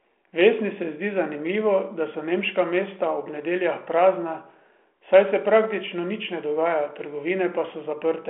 Vesni se zdi zanimivo, da so nemška mesta ob nedeljah prazna, saj se praktično nič ne dogaja, trgovine pa so zaprte.